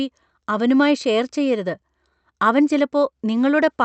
ഒ.ടി.പി.അവനുമായി share ചെയ്യരുത്. അവൻ ചിലപ്പോ നിങ്ങളുടെ